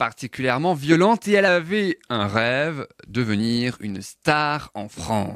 particulièrement violente, et elle avait un rêve, devenir une star en France.